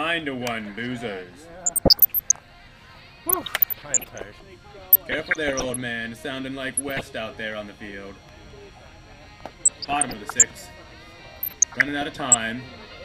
9 to 1, boozers. Whew. I am tired. Careful there, old man. Sounding like West out there on the field. Bottom of the sixth. Running out of time.